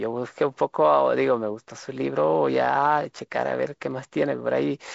yo busqué un poco, digo, me gustó su libro, voy a checar a ver qué más tiene por ahí.